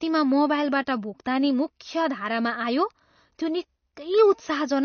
गतिमा मोबाइलबाट भुक्तानी मुख्यधारामा आयो त्यो निकै उत्साहजनक